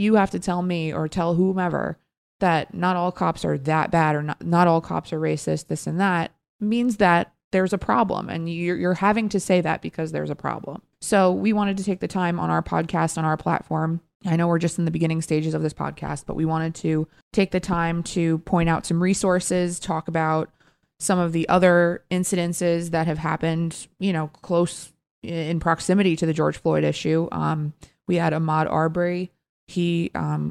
you have to tell me or tell whomever that not all cops are that bad or not, not all cops are racist, this and that, means that there's a problem and you're, you're having to say that because there's a problem. So we wanted to take the time on our podcast, on our platform. I know we're just in the beginning stages of this podcast, but we wanted to take the time to point out some resources, talk about some of the other incidences that have happened, you know, close in proximity to the George Floyd issue. Um, we had Ahmaud Arbery. He um,